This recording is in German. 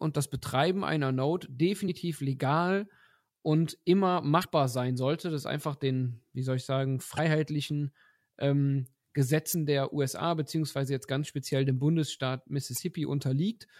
und das Betreiben einer Node definitiv legal und immer machbar sein sollte. Das einfach den, wie soll ich sagen, freiheitlichen ähm, Gesetzen der USA, beziehungsweise jetzt ganz speziell dem Bundesstaat Mississippi unterliegt